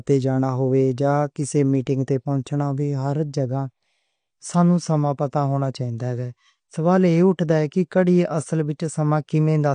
تے جانا ہوئے، جا کسے میٹنگ تے پہنچنا ہوئے، ہر جگہ سانوں سماں پتا ہونا چاہی دا ہے۔ سوال ایہہ اٹھدا ہے کہ کڑی اصل وچ سماں کیمیں دس